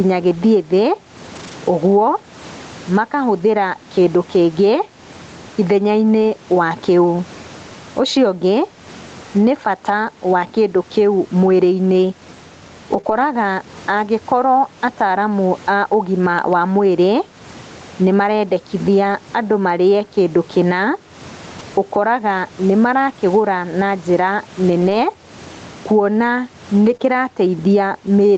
nginya gĩthiĩ thĩ, oguo akahũthĩra kĩndũ kĩngĩ ithenya-inĩ wa kĩu. Ũcio ũngĩ nĩ bata wa kĩndũ kĩu mwĩrĩ-inĩ, ũkoraga angĩkorwo ataramu a ũgima wa mwĩrĩ nĩmarendekithia andũ marĩe kĩndũ kĩna ũkoraga nĩmarakĩgũra na njĩra nene, kuona nĩkĩrateithia mĩrĩ